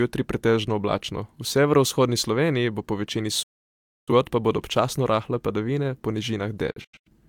jutri pretežno oblačno, v severovzhodni Sloveniji bo povečini drugod pa bodo občasno rahle padavine, po nižinah dež.